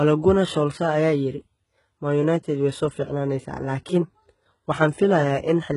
Ole Gunnar Solskjaer ayaa yidhi: "Man United way soo fiicnaanaysaa" Laakiin waxaan filayaa in